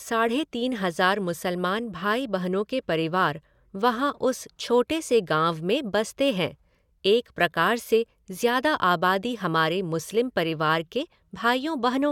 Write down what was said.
साढ़े तीन हज़ार मुसलमान भाई बहनों के परिवार वहाँ उस छोटे से गाँव में बसते हैं, एक प्रकार से ज़्यादा आबादी हमारे मुस्लिम परिवार के भाइयों बहनों